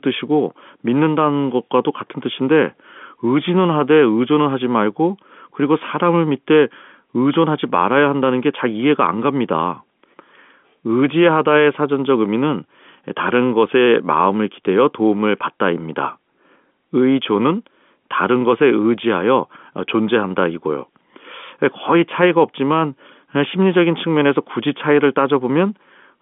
뜻이고 믿는다는 것과도 같은 뜻인데 의지는 하되 의존은 하지 말고 그리고 사람을 믿되 의존하지 말아야 한다는 게 잘 이해가 안 갑니다. 의지하다의 사전적 의미는 다른 것에 마음을 기대어 도움을 받다입니다. 의존은 다른 것에 의지하여 존재한다 이고요. 거의 차이가 없지만 어, 심리적인 측면에서 굳이 차이를 따져보면